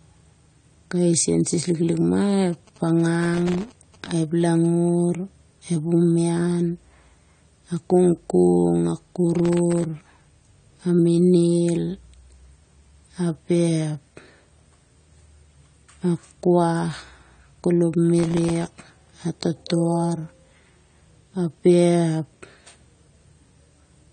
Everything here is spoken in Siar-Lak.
kai risen sis liklik mah ep ep pangan. ep langur. ep humian. ep kungkung kai kuru, a minil. ap ep. a kuaf. kolop merek, a totor ap ep